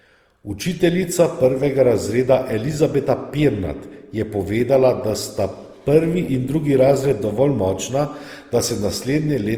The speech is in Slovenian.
Učiteljica prvega razreda Elizabeta Pirnat je povedala, da sta prvi in drugi razred dovolj močna, da se naslednje